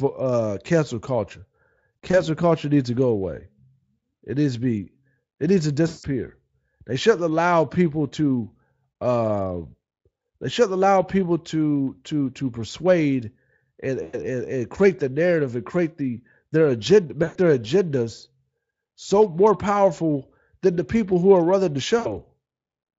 uh, cancel culture. Cancel culture needs to go away. It needs to be, it needs to disappear. They shouldn't allow people to, uh, they shouldn't allow people to to to persuade and, and, and create the narrative and create the their agenda, make their agendas so more powerful than the people who are running the show.